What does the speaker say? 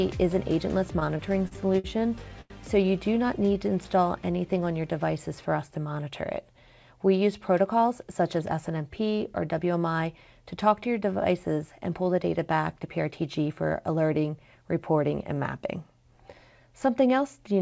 is an agentless monitoring solution, so you do not need to install anything on your devices for us to monitor it. We use protocols such as SNMP or WMI to talk to your devices and pull the data back to PRTG for alerting, reporting, and mapping. Something else you